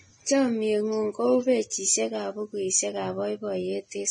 Chomye ng'ung' kou pejisyek ap pukuisyek ap poipoiyet eng'